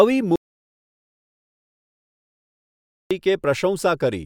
કવિ મુકુ તરીકે પ્રશંસા કરી.